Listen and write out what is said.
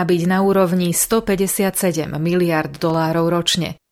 byť na úrovni 157 miliard dolárov ročne.